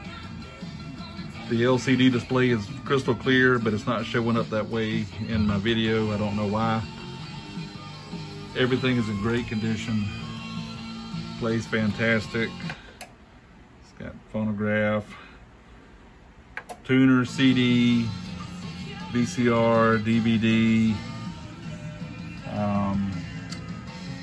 The LCD display is crystal clear, but it's not showing up that way in my video. I don't know why. Everything is in great condition. Plays fantastic. It's got phonograph, tuner, CD, VCR, DVD,